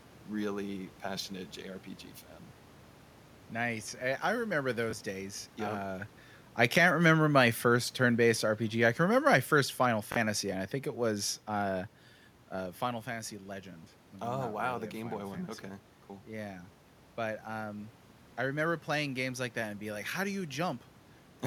really passionate JRPG fan. Nice. I, I remember those days. Yep. Uh, I can't remember my first turn-based RPG. I can remember my first Final Fantasy, and I think it was uh, uh, Final Fantasy Legend. Oh wow, really the Game Boy one. Okay, cool. Yeah, but um, I remember playing games like that and be like, "How do you jump?